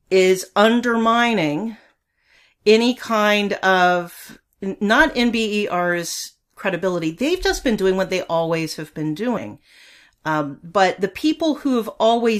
is undermining any kind of not NBER's credibility. They've just been doing what they always have been doing. Um, but the people who have always